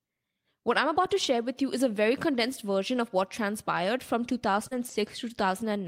What I'm about to share with you is a very condensed version of what transpired from 2006 to 2009.